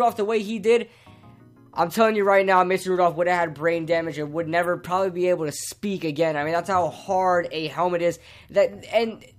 the way he did, I'm telling you right now, Mason Rudolph would have had brain damage and would never probably be able to speak again. I mean, that's how hard a helmet is. That and